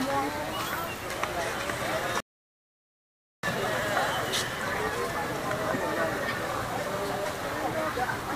mo.